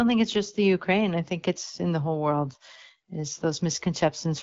think it's just the Ukraine. I think it's in the whole world is those misconceptions